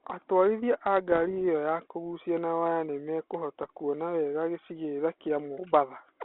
Atwarithia a ngaari ĩyo ya kũgucio na waya nĩ mekũhota kuona wega gĩcigĩrĩra kĩa Mombatha.